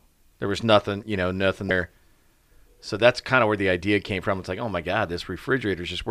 There was nothing, you know, nothing there. So that's kind of where the idea came from. It's like, oh my god, this refrigerator is just